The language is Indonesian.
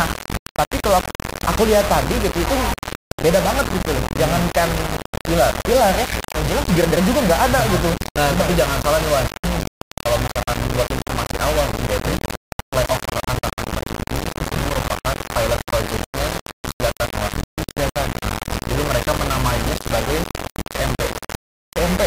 tapi kalau aku lihat tadi gitu itu beda banget gitu loh. Jangankan hmm. Kan pilar. Pilar ya. Ya jelas girder juga nggak ada gitu loh. Nah, Gimana? tapi jangan salah nih Wan. Hmm. Kalau misalkan buat informasi awal nih, jadi flyover Antapani Bandung ini ini merupakan pilot projectnya Pusjatan One. Pusjatan. Nah, jadi mereka menamainya sebagai CMP. CMP